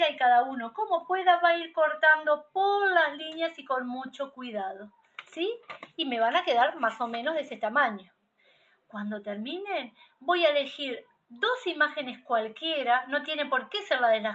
y cada uno como pueda va a ir cortando por las líneas y con mucho cuidado. ¿Sí? Y me van a quedar más o menos de ese tamaño. Cuando terminen, voy a elegir dos imágenes cualquiera, no tiene por qué ser la de las